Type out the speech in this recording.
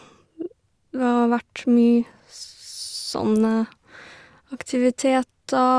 Vi har jo vært mye sånne aktiviteter.